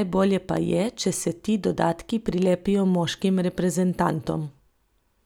Najbolje pa je, če se ti dodatki prilepijo moškim reprezentantom.